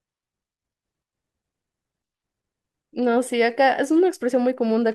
No, sí, acá es una expresión muy común de